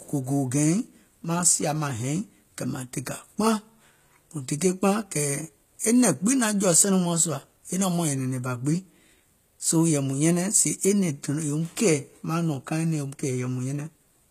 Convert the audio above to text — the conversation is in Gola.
gòò gɛ̀ɛ̀iŋ maaŋ sìȧ maŋ hɛiŋ kɛ̀ mȧŋ dèkȧ kpaŋ, mùŋ deke kpaŋ kɛ̀ e nɛ̀ŋ gbiŋ naŋ jɔ̀ sɛnìum mȧŋ sùà e naum ɓɛìŋ nyɛ̀nɛ̀ŋ nɛ̀ŋ bȧ gbiŋ, soo yɛ̀ì mùŋ nyɛnɛŋ sèè e nɛ̀ŋ eum kɛ̀ɛ̀, maŋ nɔ̀ŋ kaaiŋ e nɛ̀ŋ eum kɛ̀ɛ̀ yɛ̀ì mùŋ nyɛŋɛŋ